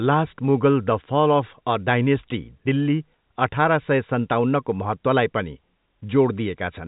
Last Mughal, the fall of a dynasty, Delhi अठाह्र सय सन्ताउन्नको महत्त्वलाई पनि जोड दिएका छन्।